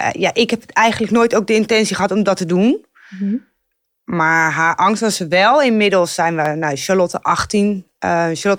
eh, ja, ik heb eigenlijk nooit ook de intentie gehad om dat te doen. Mhm. Maar haar angst was wel. Inmiddels zijn we, nou, Charlotte 18. Eh, Charlotte